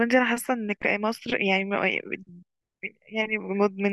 دي انا حاسة ان ك- مصر يعني م- يعني مدمناها